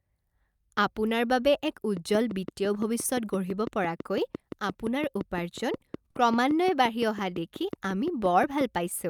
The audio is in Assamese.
আপোনাৰ বাবে এক উজ্জ্বল বিত্তীয় ভৱিষ্যত গঢ়িব পৰাকৈ আপোনাৰ উপাৰ্জন ক্ৰমান্বয়ে বাঢ়ি অহা দেখি আমি বৰ ভাল পাইছোঁ!